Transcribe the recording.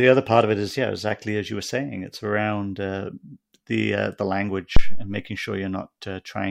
other part of it is yeah exactly as you were saying it's around uh, the uh, the language and making sure you're not uh, trying